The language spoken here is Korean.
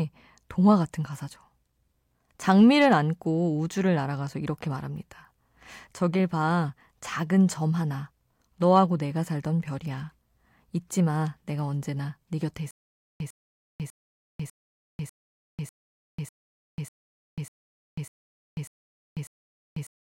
동화 같은 가사죠. 장미를 안고 우주를 날아가서 이렇게 말합니다. 저길 봐, 작은 점 하나. 너하고 내가 살던 별이야. 잊지 마, 내가 언제나 네 곁에